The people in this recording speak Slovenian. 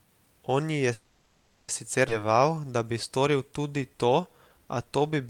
On ji je sicer zatrjeval, da bi storil tudi to, a to bi